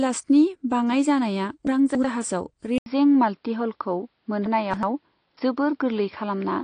बेल्लास्टनि बाङाय जानाया उरां जाहाजाव रेजें माल्टिह'लखौ मोनहोनायाव जोबोर गोरलै खालामना